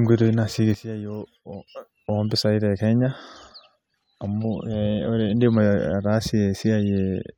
inkoitoi naasieki isiaritin oompisai te Kenya amu ore idim ataasie esiai